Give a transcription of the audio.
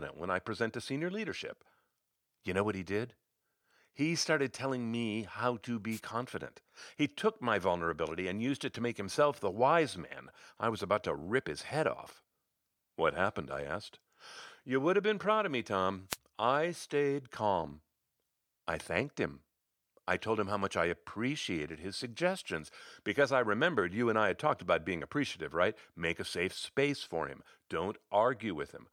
when I present to senior leadership. You know what he did? he started telling me how to be confident. He took my vulnerability and used it to make himself the wise man. I was about to rip his head off. What happened? I asked. You would have been proud of me, Tom. I stayed calm. I thanked him. I told him how much I appreciated his suggestions because I remembered you and I had talked about being appreciative, right? Make a safe space for him. Don't argue with him.